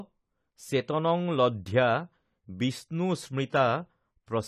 চেতনংলধ্ব্যা Vishnu স্মৃত্বা